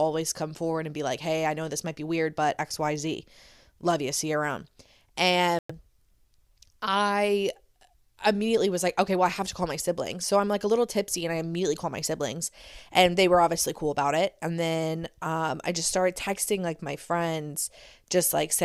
always come forward and be like, hey, I know this might be weird, but XYZ. Love you. See you around. And I immediately was like, okay, well, I have to call my siblings. So I'm like a little tipsy and I immediately call my siblings. And they were obviously cool about it. And then um, I just started texting like my friends, just like